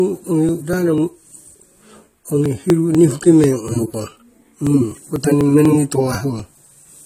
ongi hiru nihuki meng unukong kotoning menuki tungah ngung.